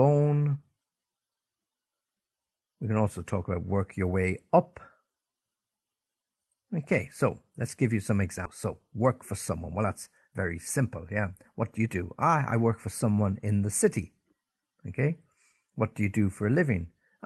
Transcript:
bone. We can also talk about work your way up. Okay, so let's give you some examples So, work for someone. Well, that's very simple. Yeah. What do you do? Ah, I work for someone in the city. Okay. What do you do for a living?